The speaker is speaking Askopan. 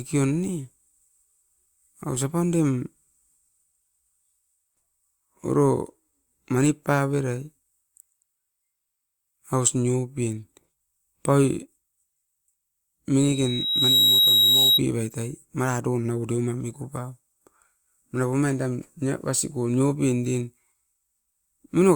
kekeon aus apan orem oro manip pavera. Aus niopen mineken omau pevait o deuman miku paom. Mava eram uruain nia pesiko niopen era moino